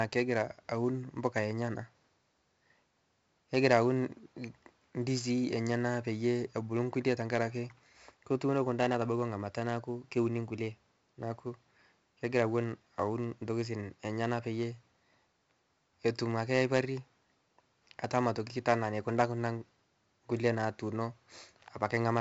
kegiraa awun mpukaa enyanaa kegiraa awun ndizii enyanaa peiyee ebuluu nkulie tankarakee kotuuno kundaa netabauwa ngamataa naaku keunii nkulie naaku kegiraa awun ntokitin enyanaa peiyie etum akee aiparii atamaa otokii atama tanaa neikuna kunda nkulie natuuno apakee ngamata